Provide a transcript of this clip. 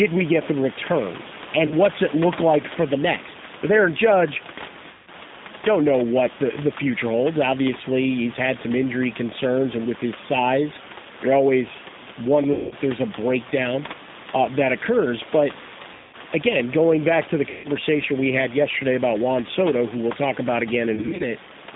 Did we get the return? and what's it look like for the next? With Aaron Judge, don't know what the, the future holds. Obviously, he's had some injury concerns, and with his size, you're always wondering if there's a breakdown uh, that occurs. But again, going back to the conversation we had yesterday about Juan Soto, who we'll talk about again in a minute,